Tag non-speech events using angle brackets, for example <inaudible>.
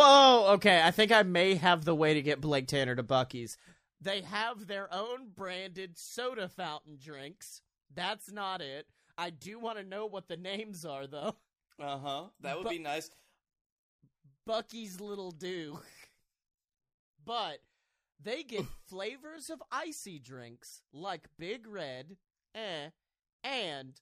Whoa, okay, I think I may have the way to get Blake Tanner to Bucky's. They have their own branded soda fountain drinks. That's not it. I do want to know what the names are, though. Uh huh. That would Bu- be nice. Buc-ee's Little Dew. but they get <laughs> flavors of icy drinks like Big Red, eh, and